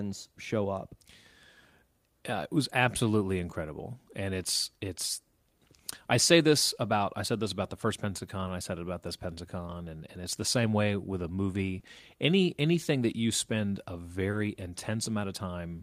show up. Uh, it was absolutely incredible, and it's it's. I say this about I said this about the first Pensacon. I said it about this Pensacon, and, and it's the same way with a movie. Any anything that you spend a very intense amount of time